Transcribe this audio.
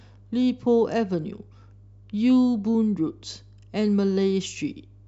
Li Po Avenue Ewe Boon Road and Malay Street